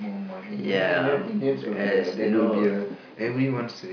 more money eh eh I think that will be uh that will be uh everyone